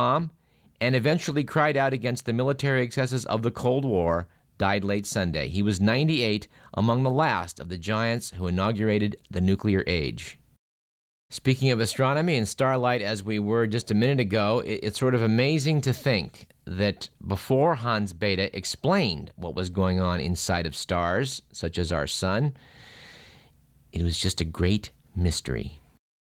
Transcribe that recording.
bomb, and eventually cried out against the military excesses of the Cold War died late Sunday. He was 98, among the last of the giants who inaugurated the nuclear age. Speaking of astronomy and starlight, as we were just a minute ago, it's sort of amazing to think that before Hans Bethe explained what was going on inside of stars, such as our sun, it was just a great mystery.